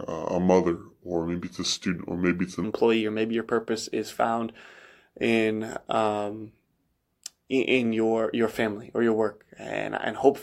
a mother or maybe it's a student or maybe it's an employee or maybe your purpose is found in um in your your family or your work and and hopefully